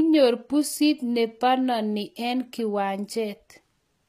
Kokinyor pusit ne banani eng kiwanjet